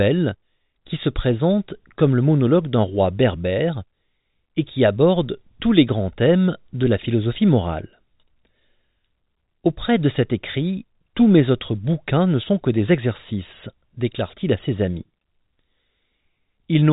nouvelle, qui se présente comme le monologue d'un roi berbère et qui aborde tous les grands thèmes de la philosophie morale. Auprès de cet écrit, tous mes autres bouquins ne sont que des exercices, déclare-t-il à ses amis. Il